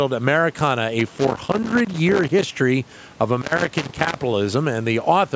Americana, a 400 year history of American capitalism, and the author,